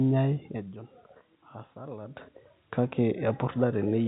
enenyai ejon aa salad kake epurda eneyierri